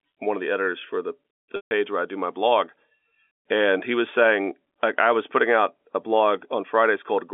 one of the editors for the the page where I do my blog, and he was saying I was putting out a blog on Fridays called